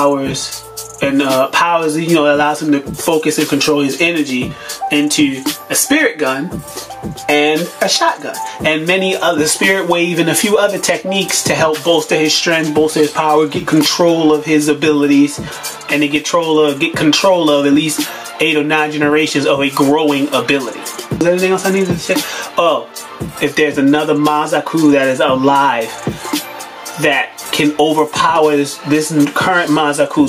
powers and uh, powers you know that allows him to focus and control his energy into a spirit gun and a shotgun and many other spirit wave and a few other techniques to help bolster his strength bolster his power get control of his abilities and to get control of get control of at least eight or nine generations of a growing ability is there anything else I need to say? Oh, if there's another Mazaku that is alive that can overpower this, this current Mazaku's